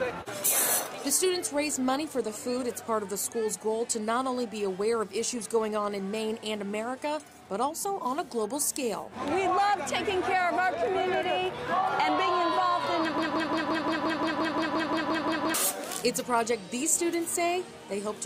The students raise money for the food. It's part of the school's goal to not only be aware of issues going on in Maine and America, but also on a global scale. We love taking care of our community and being involved in It's a project these students say they hope to